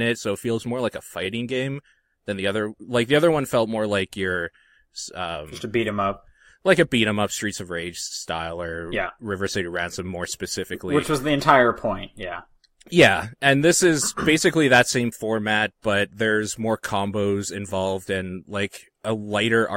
it, so it feels more like a fighting game than the other. Like the other one felt more like your um, just a beat 'em up, like a beat 'em up Streets of Rage style, or yeah. River City Ransom more specifically, which was the entire point. Yeah, yeah, and this is basically that same format, but there's more combos involved and like a lighter